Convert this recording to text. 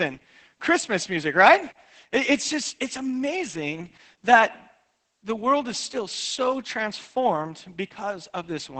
Christmas music, right? It's just, it's amazing that the world is still so transformed because of this one